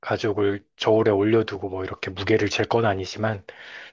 가족을 저울에 올려두고 뭐 이렇게 무게를 잴 건 아니지만